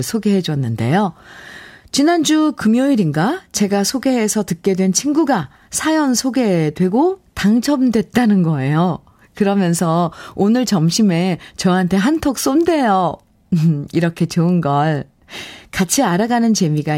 소개해 줬는데요. 지난주 금요일인가 제가 소개해서 듣게 된 친구가 사연 소개되고 당첨됐다는 거예요. 그러면서 오늘 점심에 저한테 한턱 쏜대요. 이렇게 좋은 걸 같이 알아가는 재미가